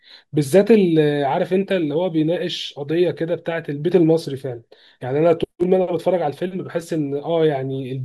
بالذات اللي عارف أنت اللي هو بيناقش قضية كده بتاعة البيت المصري فعلا يعني أنا طول ما أنا بتفرج على الفيلم بحس إن أه يعني